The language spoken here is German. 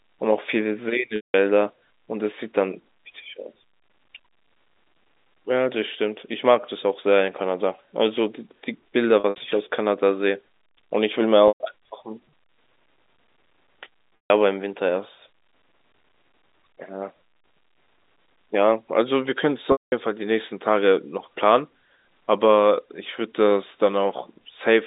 und auch viele Seen in Wälder und es sieht dann Ja, das stimmt. Ich mag das auch sehr in Kanada. Also die, die Bilder, was ich aus Kanada sehe. Und ich will mir auch, ja, aber im Winter erst. Ja, ja, also wir können es jeden Fall die nächsten Tage noch planen. Aber ich würde das dann auch safe